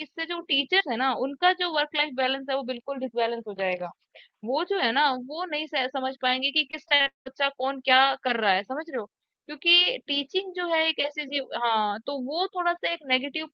इससे जो टीचर्स है ना उनका जो वर्क लाइफ बैलेंस है वो बिल्कुल डिसबैलेंस हो जाएगा वो जो है ना वो नहीं सह- समझ पाएंगे कि किस टाइम पे बच्चा कौन क्या कर रहा है समझ रहे हो क्योंकि टीचिंग जो है एक ऐसी चीज हाँ तो वो थोड़ा सा एक नेगेटिव